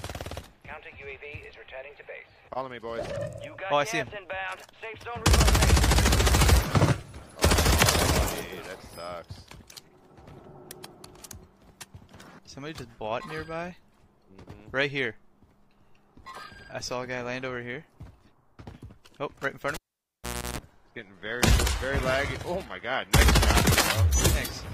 Counter UAV is returning to base. Follow me, boys. You got oh, I see him. Inbound. Safe zone Oh, hey, that sucks. Somebody just bought nearby? Mm -hmm. Right here. I saw a guy land over here. Oh, right in front Getting very, very laggy. Oh my god, nice shot.